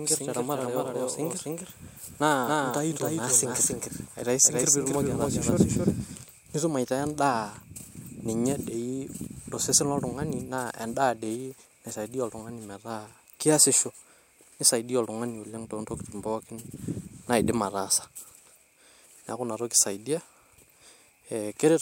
isinkirr te ramatare oo sinkirr naa intayuto naa isinkii. Aitayu isinkirr pe itumoki ataasishore nitum aitaa en`daa ninye doi to sesen lo oltung`ani aa endaa doi naisaidia oltung`ani metaa keasisho nisaidia oltung`ani oleng too ntokitin pookin naidim ataasa. Niaku ina toki isaidia ee keret